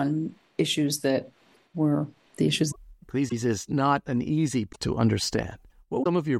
on issues that were the issues Ecclesiastes is not an easy book to understand. What some of your